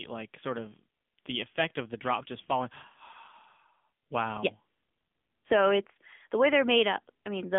like sort of the effect of the drop just falling. wow. Yes. So it's the way they're made up. I mean,